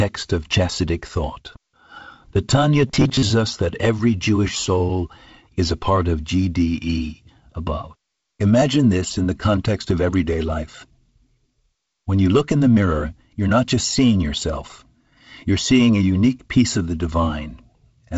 text of Chassidic thought. The Tanya teaches us that every Jewish soul is a part of GDE above. Imagine this in the context of everyday life. When you look in the mirror, you're not just seeing yourself, you're seeing a unique piece of the divine, and